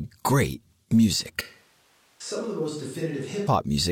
great music. Some of the most definitive hip hop music